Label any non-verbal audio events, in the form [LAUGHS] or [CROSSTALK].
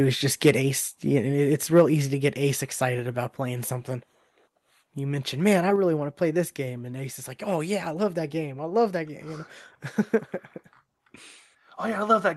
do is just get Ace. It's real easy to get Ace excited about playing something. You mentioned, man, I really want to play this game, and Ace is like, oh yeah, I love that game. I love that game. [LAUGHS] oh yeah, I love that